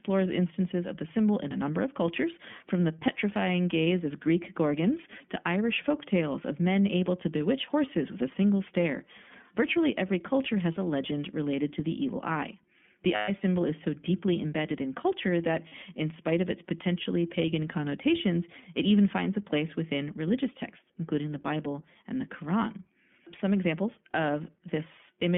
explores instances of the symbol in a number of cultures, from the petrifying gaze of Greek gorgons to Irish folk tales of men able to bewitch horses with a single stare. Virtually every culture has a legend related to the evil eye. The symbol is so deeply embedded in culture that, in spite of its potentially pagan connotations, it even finds a place within religious texts, including the Bible and the Quran. Some examples of this